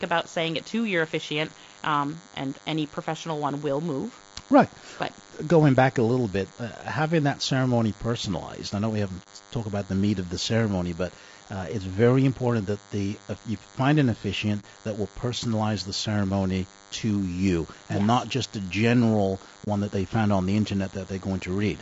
about saying it to your officiant, um, and any professional one will move. Right. But going back a little bit, uh, having that ceremony personalized. I know we haven't talked about the meat of the ceremony, but uh, it's very important that the if you find an officiant that will personalize the ceremony to you and yes. not just a general one that they found on the internet that they're going to read.